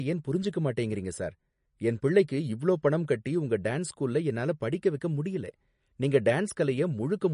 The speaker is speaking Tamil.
ஏன் புரிஞ்சுக்க மாட்டேங்கிறீங்க சார் என் பிள்ளைக்கு இவ்ளோ பணம் கட்டி உங்க டான்ஸ் ஸ்கூல்ல என்னால படிக்க வைக்க முடியல, நீங்க டான்ஸ் கலைய முழுக்க,